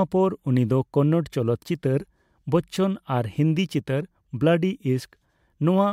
ᱯᱚᱨᱮ ᱩᱱᱤᱫᱚ ᱠᱚᱱᱱᱚᱲ ᱪᱚᱞᱚᱛ ᱪᱤᱛᱟᱹᱨ ᱵᱚᱪᱪᱚᱱ ᱟᱨ ᱦᱤᱱᱫᱤ ᱪᱤᱛᱟᱹᱨ ᱵᱞᱟᱰᱤ ᱤᱥᱠ ᱱᱚᱣᱟ